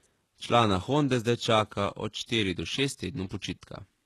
Člana Honde zdaj čaka od štiri do šest tednov počitka.